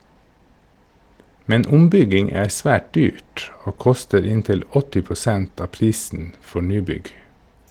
Men ombygging er svært dyrt, og koster inntil 80 prosent av prisen for nybygg.